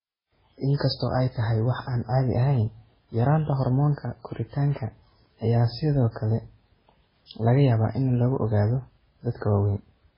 Inkasta oo ay tahay wax aan caadi ahayn, yaraanta hormoonka koritaanka ayaa sidoo kale laga yaabaa in lagu ogaado dadka waaweyn.